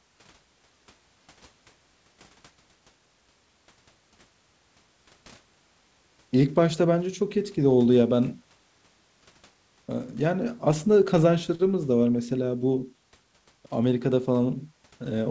İlk başta bence çok etkili oldu ya ben e, yani aslında kazançlarımız da var mesela bu Amerika'da falan e,